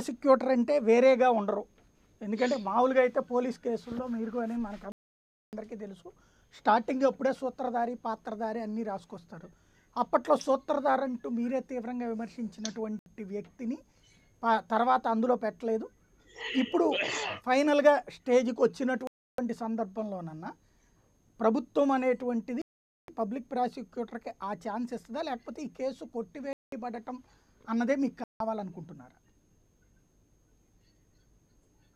prosecutor అంటే వేరేగా ఉండరు ఎందుకంటే మామూలుగా అయితే పోలీస్ కేసుల్లో మీరు అని మనకందరికీ తెలుసు స్టార్టింగ్ అప్పుడే సూత్రధారి పాత్రధారి అన్నీ రాసుకొస్తారు అప్పట్లో సూత్రధారి అంటూ మీరే తీవ్రంగా విమర్శించినటువంటి వ్యక్తిని తర్వాత అందులో పెట్టలేదు ఇప్పుడు ఫైనల్గా స్టేజ్కి వచ్చినటువంటి సందర్భంలోనన్నా ప్రభుత్వం అనేటువంటిది పబ్లిక్ ప్రాసిక్యూటర్కి ఆ ఛాన్స్ ఇస్తుందా లేకపోతే ఈ కేసు కొట్టివేయబడటం అన్నదే మీకు కావాలనుకుంటున్నారు